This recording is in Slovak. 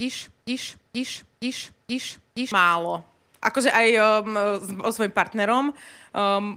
randíš? málo. Akože aj um, s, o svojim partnerom um,